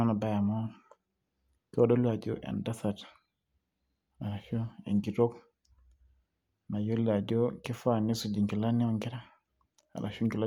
ena baye amu kitodolu ajo entasat arashua enkitok nayiolo ajo kifaa nisuji inkilani oonkera arashua inkilani